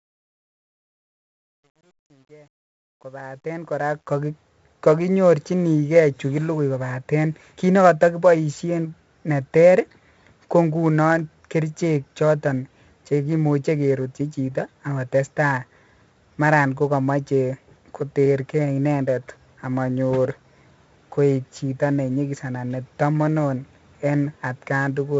chuton chekiruyingee kopaten Koraa kokinyorchingee chu kilukui kopaten kit nekotokingee ko koto kiboishen neter rii ko nkunon kerichek choton chekimuche kerutyi chito ak kotestai maran kokomoche kotergee inendet amonyoru koik chito nenyikis anan netomono en atkan tukuk.